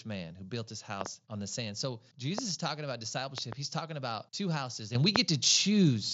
man who built his house on the sand. So Jesus is talking about discipleship. He's talking about two houses, and we get to choose